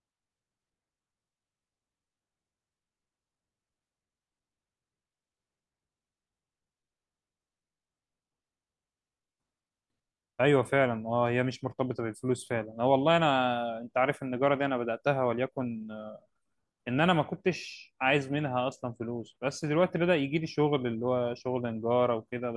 ايوه فعلا اه هي مش مرتبطه بالفلوس فعلا اه والله انا انت عارف النجاره دي انا بداتها وليكن ان انا ما كنتش عايز منها اصلا فلوس بس دلوقتي بدا يجي لي شغل اللي هو شغل نجاره وكده